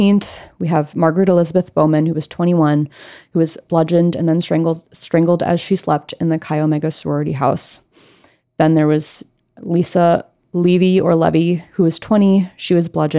15th, we have Margaret Elizabeth Bowman, who was 21, who was bludgeoned and then strangled, strangled as she slept in the Chi Omega sorority house. Then there was Lisa Levy or Levy, who was 20. She was bludgeoned,